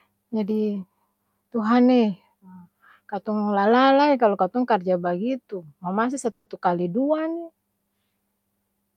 Jadi, tuhan eee ha katong lala lae kalo katong karja bagitu, mamasa satu kali dua ni